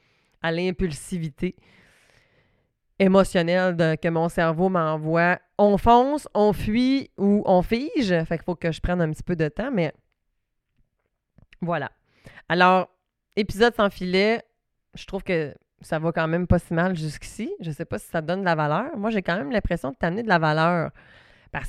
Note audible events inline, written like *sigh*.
*laughs* à l'impulsivité émotionnel que mon cerveau m'envoie. On fonce, on fuit ou on fige. Fait qu'il faut que je prenne un petit peu de temps, mais voilà. Alors, épisode sans filet, je trouve que ça va quand même pas si mal jusqu'ici. Je sais pas si ça donne de la valeur. Moi, j'ai quand même l'impression de t'amener de la valeur. Parce